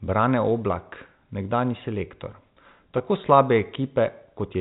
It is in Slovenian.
Brane Oblak, nekdanji selektor: "Tako slabe ekipe, kot